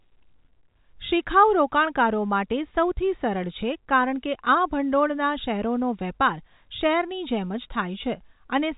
શીખાઉ રોકાણકારો માટે સૌથી સરળ છે કારણ કે આ ભંડોળના શેરોનો વેપાર શેરની જેમ જ થાય છે અને